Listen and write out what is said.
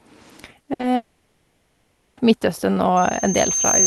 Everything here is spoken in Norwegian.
Midtøsten, og en del fra Europa,